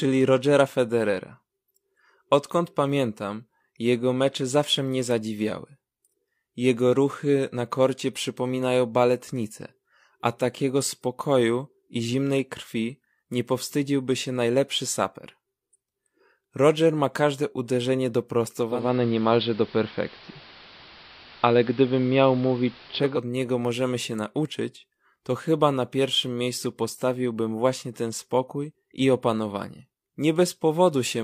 czyli Rogera Federera. Odkąd pamiętam, jego mecze zawsze mnie zadziwiały. Jego ruchy na korcie przypominają baletnice, a takiego spokoju i zimnej krwi nie powstydziłby się najlepszy saper. Roger ma każde uderzenie doprostowane niemalże do perfekcji. Ale gdybym miał mówić, czego od niego możemy się nauczyć, to chyba na pierwszym miejscu postawiłbym właśnie ten spokój i opanowanie. Nie bez powodu się